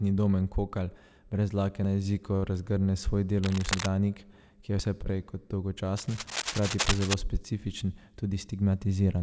Domen Kokalj brez dlake na jeziku razgrne svoj delovni vsakdanjik, ki je vse prej kot dolgočasen, hkrati pa zelo specifičen, tudi stigmatiziran.